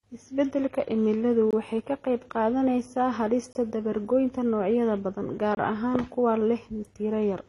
Isbeddelka cimiladu waxay ka qayb qaadanaysaa halista dabar goynta noocyo badan, gaar ahaan kuwa leh tiro yar.